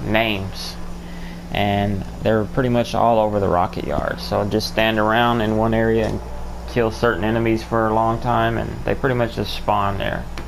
names and they're pretty much all over the rocket yard so just stand around in one area and kill certain enemies for a long time and they pretty much just spawn there